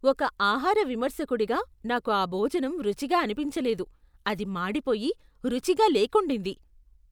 ఒక ఆహార విమర్శకుడిగా నాకు ఆ భోజనం రుచిగా అనిపించలేదు. అది మాడిపోయి, రుచిగా లేకుండింది.